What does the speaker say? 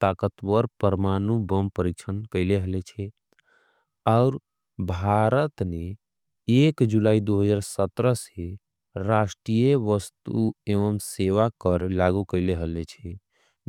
ताकतवर परमानू बम परिक्षन केले हले हले छे और भारत ने एक जुलाई से राष्टिये वस्तू एवं सेवा कर लागो केले हले छे